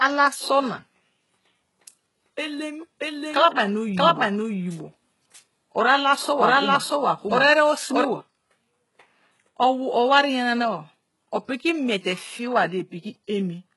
alaso na, elem kalaban un oyil olaso wa kuma o évébo since wa o wari ya na wa, o piki miete fi baiye piki emi